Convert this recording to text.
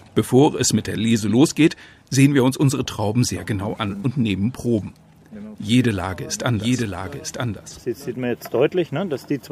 Bevor es mit der Lese losgeht, sehen wir uns unsere Trauben sehr genau an und nehmen Proben. Jede Lage ist anders das sieht man jetzt deutlich, ne, dass die zwei